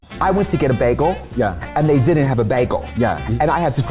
I went to get a bagel. Yeah. And they didn't have a bagel. Yeah. And I had to